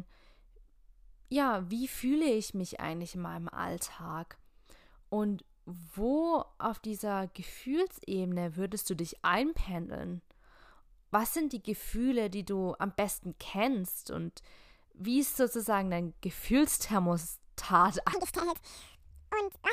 ja, wie fühle ich mich eigentlich in meinem Alltag? Und wo auf dieser Gefühlsebene würdest du dich einpendeln? Was sind die Gefühle, die du am besten kennst? Und wie ist sozusagen dein Gefühlsthermostat eingestellt? Und was